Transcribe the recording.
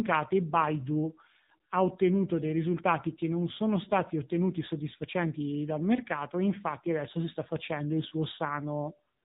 mancate, Baidu ha ottenuto dei risultati che non sono stati ottenuti soddisfacenti dal mercato, infatti adesso si sta facendo il suo sano